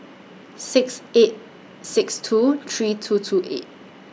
six eight six two three two two eight